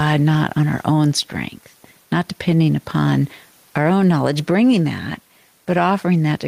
God, not on our own strength, not depending upon our own knowledge, bringing that, but offering that to